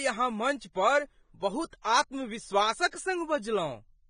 अहाँ मञ्च पर बहुत आत्मविश्वासक सङ्ग बजलहुँ।